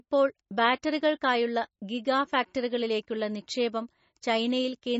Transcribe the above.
ഇപ്പോൾ, ബാറ്ററികൾക്കായുള്ള ഗിഗാ ഫാക്ടറികളിലേക്കുള്ള നിക്ഷേപം ചൈനയിൽ